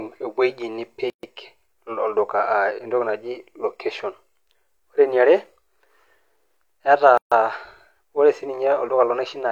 ewueji nipik naa entoki naji location. Ore ene are, ore sii ninye olduka loo naishi naa